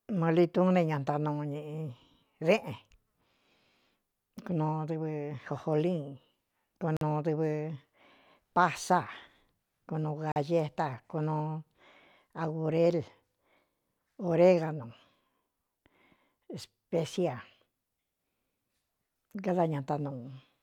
Molitun né ñatanuu ñīꞌi déꞌen kun dɨvɨ jjolin kunu dɨvɨ pasa kunu gayeta kunuu agūrel ōreganu specia ádañatanu